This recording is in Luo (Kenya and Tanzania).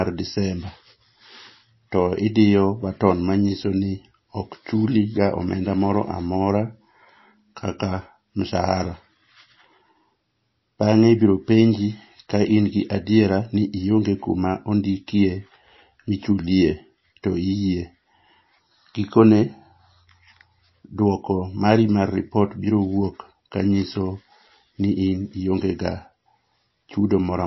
mar disemba to idiyo button manyiso ni ok chuliga omenda moro amora kata mshahara. Bange ibiro penji ka in gi adiera ni ionge kuma ondikie michulie to iyie, gikone duoko mari mar ripot biro wuok manyiso ni in ionge ga chudo moro